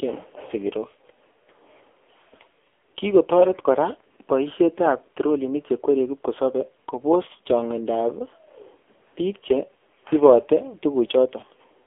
sigirok kikotaret kora boishet tab kite kipkosabe kobos chongindab bik Che ibote tuguk choton